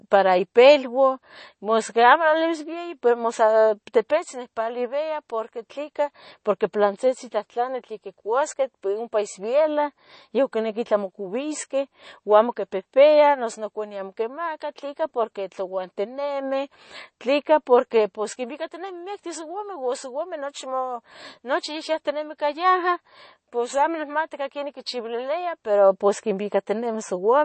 para ipilua, masqui amo tlalibis beyi pero mossatipitzi nihpalebia, porque tleca porque pilantzitzin quitlahtlani tleno iccuasqueh ompa isbiela yuhua quiniqui itlah quimocuisqueh, u amo quipihpiah noso noconieu amo quimaca, tleca porque tlauantinimi, tleca porque pues quinbicatinimi miacten souameh ua souameh nochi mo nochi yahyahtinimih ca yaha, pos amo nimati quenih quichibililia pero pos quinbicatinimi souameh